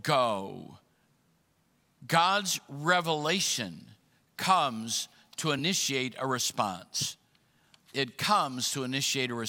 go? God's revelation comes to initiate a response it comes to initiate a